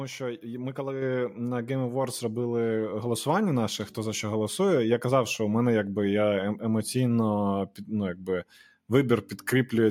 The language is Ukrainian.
що ми, коли на Game Awards робили голосування наше, хто за що голосує, я казав, що у мене якби я ем, емоційно ну, якби. Вибір підкріплюється